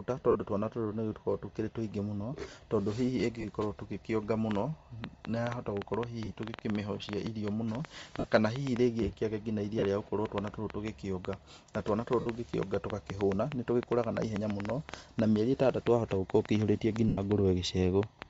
.Tondũ twana tũtũ tũgĩkoragwo twĩ tũingĩ mũno. Tondũ hihi tũngĩkorwo tũgĩkĩonga mũno ya hota gĩkoragwo hihi tũgĩkĩmĩhocia mũno ona kana hihi ĩkĩage iria rĩa twana kwaga gũkĩonga. Na twana tũtũ tũgĩkĩonga tũgakĩhũna na nĩ tũgĩkũraga na ihenya mũno. Na mĩeri ĩtandatũ wahota ũkĩyũrĩtie nginya ngũrũwe gĩcegwo.